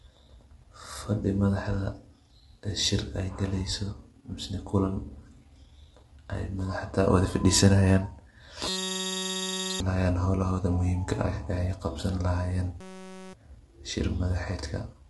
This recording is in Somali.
Fadhi madaxda shir ay galayso mise kulan ay madaxda wad fadisinayaan hadlayaan howlahooda muhiimka ah ay qabsan lahaayeen shir madaxeedka.